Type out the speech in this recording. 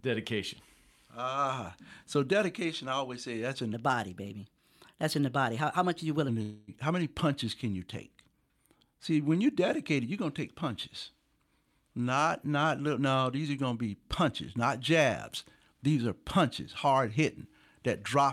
Dedication. Ah, so dedication, I always say that's in the body, baby. That's in the body. How, how much are you willing to, how many punches can you take? See, when you're dedicated, you're gonna take punches. Not not little no, these are gonna be punches, not jabs. These are punches, hard hitting, that drop